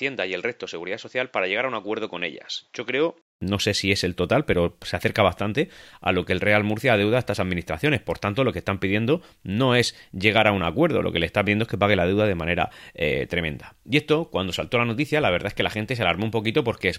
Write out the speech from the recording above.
Hacienda y el resto Seguridad Social para llegar a un acuerdo con ellas. Yo creo, no sé si es el total, pero se acerca bastante a lo que el Real Murcia adeuda a estas administraciones. Por tanto, lo que están pidiendo no es llegar a un acuerdo, lo que le están pidiendo es que pague la deuda de manera eh, tremenda. Y esto, cuando saltó la noticia, la verdad es que la gente se alarmó un poquito porque es